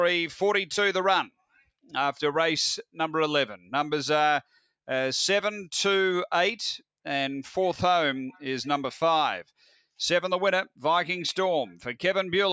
23.42 the run after race number 11. Numbers are uh, 7 to 8 and fourth home is number 5. Seven, the winner, Viking Storm for Kevin Bewley.